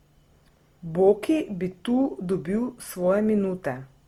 Boki bi tu dobil svoje minute.